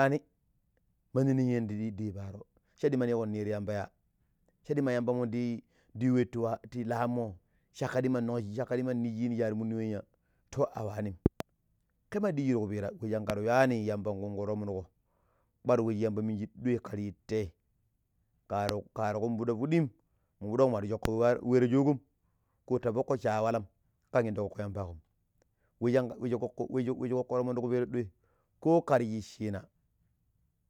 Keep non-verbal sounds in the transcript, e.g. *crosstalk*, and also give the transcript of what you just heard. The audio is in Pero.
mani minye ndi yidiyo paaro. Sha dima ni yiiko ni ti yambai ya sha dima yambamo dayi yu we ti laamo shakka dema nong shakka dima ni shine shar muni wamya to a wanim. Kema, diya ti kupira we shinkar yuni yemban kungo toomoko kwar we shi yamba minji kar yi tai kari kari kumbido pidim ma muɗok mukar sooko we ta shooko ko ta fokko shi a walam. Kan indo kokko yambakom *hesitation* we we shi kokko toomo ti ku pira duai ko kar shi china.